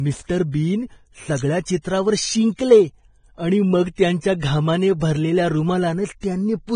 mister Bean सगळ्या चित्रावर शिंकले आणि मग त्यांच्या घामाने भरलेल्या रुमालानेच त्यांनी